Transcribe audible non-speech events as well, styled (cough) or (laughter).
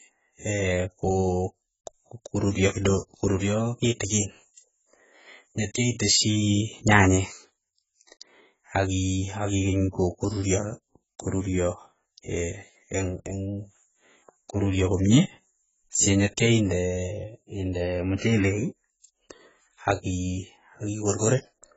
(hesitation) ko koruryo kidogo, koruryo kitikin, netya iteshi nyanyek aki aki keny ko- koruryo koruryo (hesitation) eng' eng' koruryo komie sinetya inde inde mchelek aki akikorkoren,